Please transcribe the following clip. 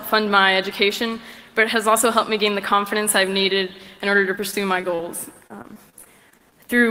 fund my education, but it has also helped me gain the confidence I've needed in order to pursue my goals. Um, through